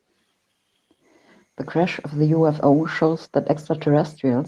The crash of the UFO shows that extraterrestrials